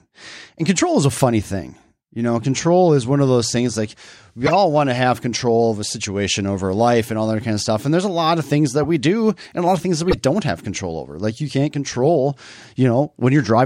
And control is a funny thing you know, control is one of those things like we all want to have control of a situation over life and all that kind of stuff. And there's a lot of things that we do and a lot of things that we don't have control over. Like you can't control, you know, when you're driving